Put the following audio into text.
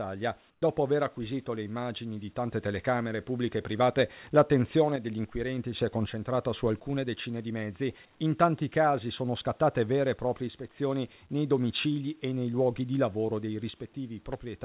battaglia. Dopo aver acquisito le immagini di tante telecamere pubbliche e private, l'attenzione degli inquirenti si è concentrata su alcune decine di mezzi. In tanti casi sono scattate vere e proprie ispezioni nei domicili e nei luoghi di lavoro lavoro dei rispettivi proprietari